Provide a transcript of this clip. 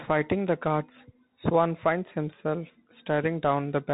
fighting the guards, Swan finds himself staring down the barrel